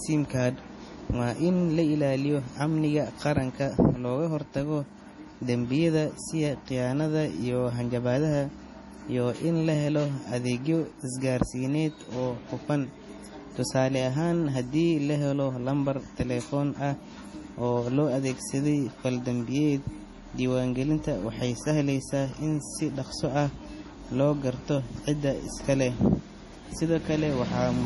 SIM card waa in la ilaaliyo amniga qaranka, looga hortago dambiyada sida khiyaanada iyo hanjabaadaha, iyo in la helo adeegyo isgaarsiineed oo hufan. Tusaale ahaan, haddii la helo lambar taleefan ah oo loo adeegsaday fal dambiyeed, diiwaangelinta waxay sahleysaa in si dhakhso ah loo garto cidda iska leh. Sidoo kale, waxaa